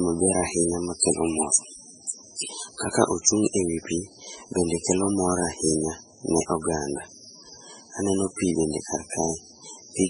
maber ahinya makelo mor. Kaka ochung' ewi pii, bende kelo mor ahinya ne oganda. Aneno pii bende kar kae.